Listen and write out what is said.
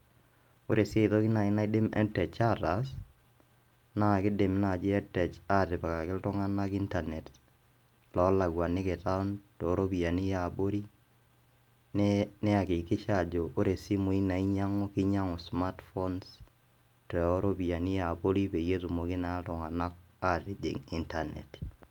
ore sii ai toki naidim naai EdTech ataas naa kiidim naai EdTech aatipikaki iltung'anak intanet loolakuaniki town tooropiyiani e abori niakikisha aajo ore isimuui nainying'u kinyiang'u smartpnones tooropiyiani e abori pee etumoki naa iltung'anak aatijing' intanet.